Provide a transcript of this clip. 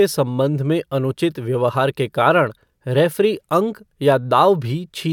संबंध में अनुचित व्यव्हार के कारण रेफ़री अंक या दाव भी छीन